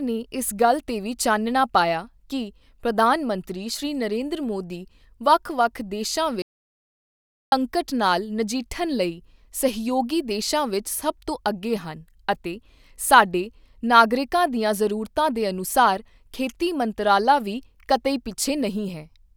ਨੇ ਇਸ ਗੱਲ ਤੇ ਵੀ ਚਾਨਣਾ ਪਾਇਆ ਕਿ ਪ੍ਰਧਾਨ ਮੰਤਰੀ ਸ਼੍ਰੀ ਨਰਿੰਦਰ ਮੋਦੀ ਵੱਖ ਵੱਖ ਦੇਸ਼ਾਂ ਵਿੱਚ ਸੰਕਟ ਨਾਲ ਨਜਿੱਠਣ ਲਈ ਸਹਿਯੋਗੀ ਦੇਸ਼ਾਂ ਵਿੱਚ ਸਭ ਤੋਂ ਅੱਗੇ ਹਨ ਅਤੇ ਸਾਡੇ ਨਾਗਰਿਕਾਂ ਦੀਆਂ ਜ਼ਰੂਰਤਾਂ ਦੇ ਅਨੁਸਾਰ ਖੇਤੀ ਮੰਤਰਾਲਾ ਵੀ ਕਤਈ ਪਿੱਛੇ ਨਹੀਂ ਹੈ।